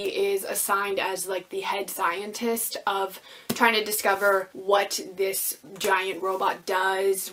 is assigned as like the head scientist of trying to discover what this giant robot does,